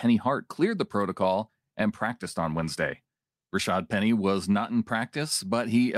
Penny Hart cleared the protocol and practiced on Wednesday. Rashad Penny was not in practice, but he